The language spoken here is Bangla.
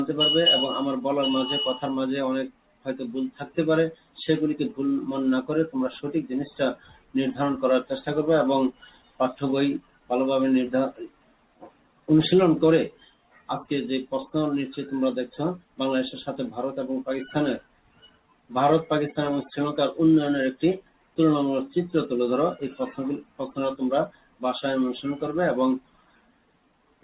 জানতে পারবে এবং আমার বলার মাঝে কথার মাঝে অনেক হয়তো ভুল থাকতে পারে সেগুলিকে ভুল মন না করে তোমরা সঠিক জিনিসটা নির্ধারণ করার চেষ্টা করবে এবং পাঠ্য বই ভালোভাবে নির্ধার অনুশীলন করে আজকে যে প্রশ্ন নিশ্চয় তোমরা দেখছ বাংলাদেশের সাথে ভারত এবং পাকিস্তানের ভারত পাকিস্তান এবং শ্রীলঙ্কার উন্নয়নের একটি তুলনামূলক চিত্র তুলে ধরো এই প্রশ্নগুলি প্রশ্নটা তোমরা বাসায় অনুশীলন করবে এবং